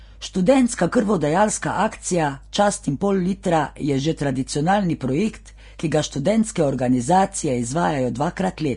Študentska krvodajalska akcija Častim pol litra je že tradicionalni projekt, ki ga študentske organizacije izvajajo dvakrat